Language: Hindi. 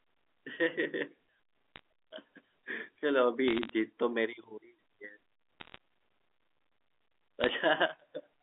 चलो अभी जीत तो मेरी हो ही गई है अच्छा